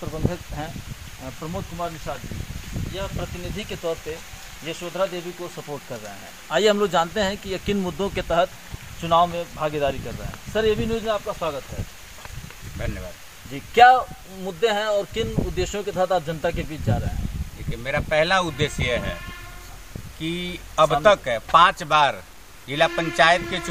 प्रबंधक हैं प्रमोद कुमार निषाद जी यह प्रतिनिधि के तौर पे यशोधरा देवी को सपोर्ट कर रहे हैं आइए हम लोग जानते हैं कि यह किन मुद्दों के तहत चुनाव में भागीदारी कर रहे हैं सर ए भी न्यूज़ में आपका स्वागत है धन्यवाद जी क्या मुद्दे हैं और किन उद्देश्यों के तहत आप जनता के बीच जा रहे हैं देखिए मेरा पहला उद्देश्य यह है कि अब तक पाँच बार जिला पंचायत के